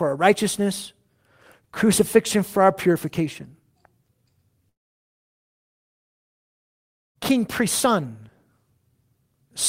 our righteousness, crucifixion for our purification. king priest son,